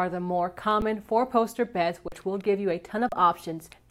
are the more common four-poster beds which will give you a ton of options to